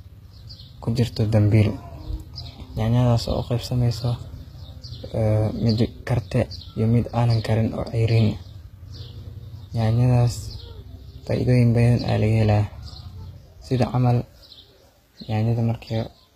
ku jirto dambiil. Yaanyadaas oo u qaybsamaysa mid kartaay iyo mid aan kariin oo ceyriin ah. Yaanyoyinkaas faa’iidooyin badan ayaa laga helayaa, sida Yaanyada marka